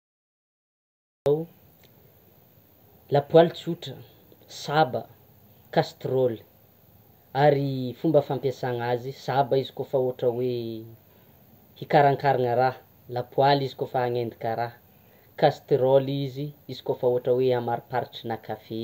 zao; lapoaly tsotra, saba, kastrôly ary fomba fampiasana azy saba izy kôfa ohatra hoe hikarankarana raha, lapoaly izy kôfa hoe hanendaka raha, kastrôly izy kôfa ohatra hoe hamariparitry na kafe,